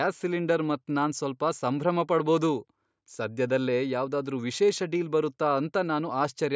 Gas cylinder ಮತ್ ನಾನ್ ಸ್ವಲ್ಪ ಸಂಭ್ರಮ ಪಡ್ಬೋದು! ಸದ್ಯದಲ್ಲೇ ಯಾವ್ದಾದ್ರು ವಿಶೇಷ ಡೀಲ್ ಬರುತ್ತಾ ಅಂತ ನಾನು ಆಶ್ಚರ್ಯ